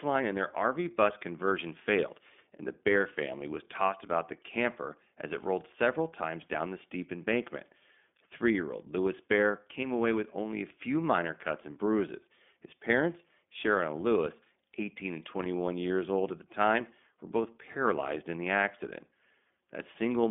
line in their RV bus conversion failed, and the Bair family was tossed about the camper as it rolled several times down the steep embankment. Three year old Lewis Bair came away with only a few minor cuts and bruises. His parents, Sharon and Lewis, 18 and 21 years old at the time, were both paralyzed in the accident. That single